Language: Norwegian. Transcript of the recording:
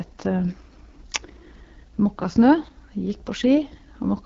sett måka snø, gikk på ski, og måka